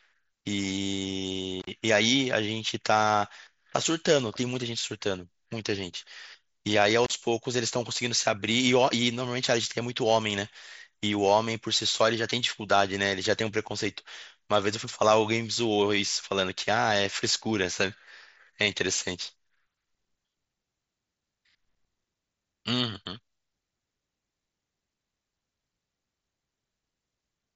E, e aí a gente tá, tá surtando, tem muita gente surtando, muita gente. E aí aos poucos eles estão conseguindo se abrir e, ó- e normalmente a área de TI é muito homem, né? E o homem por si só ele já tem dificuldade, né? Ele já tem um preconceito. Uma vez eu fui falar, alguém me zoou isso, falando que, ah, é frescura, sabe? É interessante. Uhum.